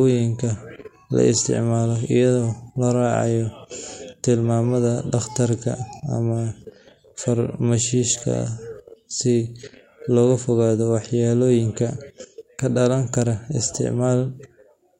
dawooyinka la isticmaalo iyadoo la raacayo tilmaanta dhakhtarka ama farmashiistaha si looga fogaado waxyeellooyinka ka dhalan kara isticmaal